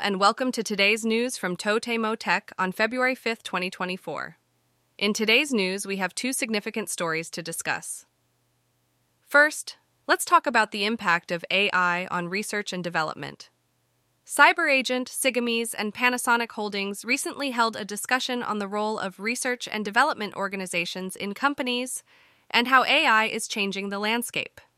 and welcome to today's news from Totemo Tech on February 5th, 2024. In today's news, we have two significant stories to discuss. First, let's talk about the impact of AI on research and development. CyberAgent, Cygames, and Panasonic Holdings recently held a discussion on the role of research and development organizations in companies and how AI is changing the landscape.